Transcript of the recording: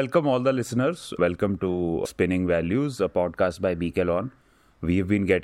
welcome all the listeners. Welcome to Spinning Values, a podcast by Beekaylon. We've been getting